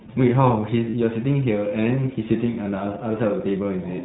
wait how he you're sitting here and then he's sitting on the on the other side of the table is it